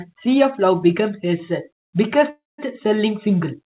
"Sea of Love" became his biggest-selling single.